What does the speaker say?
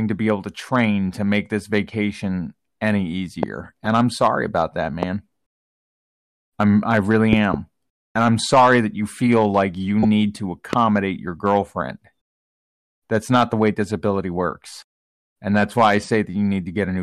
to be able to train to make this vacation any easier. And I'm sorry about that, man. I'm I really am. And I'm sorry that you feel like you need to accommodate your girlfriend. That's not the way disability works. And that's why I say that you need to get a new